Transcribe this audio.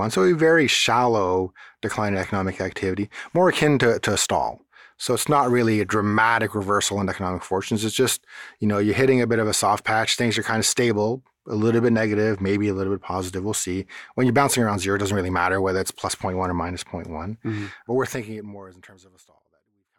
so a very shallow decline in economic activity, more akin to, to a stall. So it's not really a dramatic reversal in economic fortunes. It's just, you know, you're hitting a bit of a soft patch. Things are kind of stable, a little bit negative, maybe a little bit positive. We'll see. When you're bouncing around zero, it doesn't really matter whether it's plus 0.1 or minus 0.1. Mm-hmm. But we're thinking it more as in terms of a stall that we've